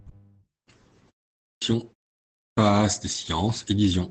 Collection Espace des sciences, Éditions